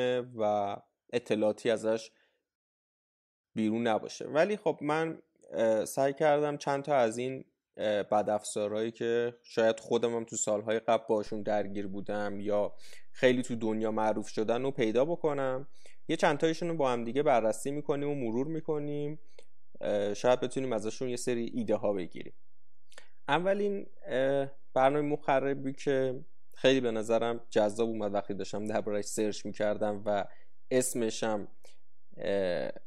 و اطلاعاتی ازش بیرون نباشه ولی خب من سعی کردم چند تا از این بدافزارهایی که شاید خودم هم تو سالهای قبل باشون درگیر بودم یا خیلی تو دنیا معروف شدن رو پیدا بکنم یه چند رو با هم دیگه بررسی میکنیم و مرور میکنیم شاید بتونیم ازشون یه سری ایده ها بگیریم اولین برنامه مخربی که خیلی به نظرم جذاب اومد وقتی داشتم دربارهش سرچ میکردم و اسمشم